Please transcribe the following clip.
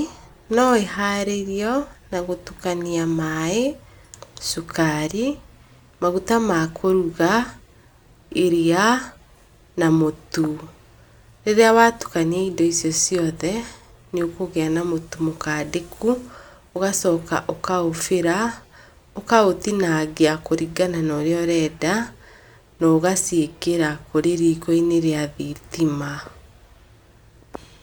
no ĩharĩrio na gũtukania maĩ, cukari, maguta makũruga, iria na mũtu. Rĩrĩa watukania indo icio ciothe nĩũkũgĩa na mũtu mũkandĩku, ũgacoka ũgaũcibĩra, ũkaũtinangia kũringana na ũrĩa ũrenda, naũgaciĩkĩra kũrĩ riko-inĩ rĩa thitima.